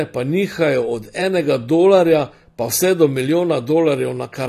pa nihajo od enega dolarja pa vse do milijona dolarjev na